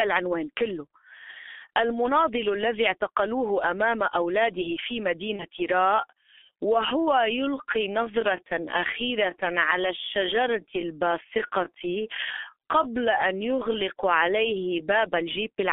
العنوان كله المناضل الذي اعتقلوه امام اولاده في مدينه راء وهو يلقي نظره اخيره على الشجره الباسقه قبل ان يغلق عليه باب الجيب